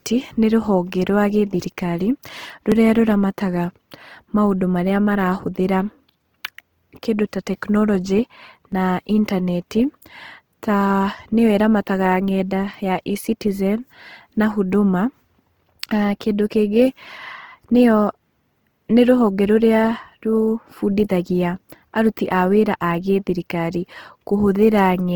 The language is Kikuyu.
nĩ rũhonge rwa gĩthirikari, rũrĩa rũramataga maũndũ marĩa marahũthĩra kĩndũ ta tekinoronjĩ, na intaneti, ta nĩyo ĩramataga eCitizen, na Huduma. Kĩndũ kĩngĩ nĩyo, nĩ rũhonge rũrĩa rũbundithagia aruti a wĩra a gĩthirikari kũhũthĩra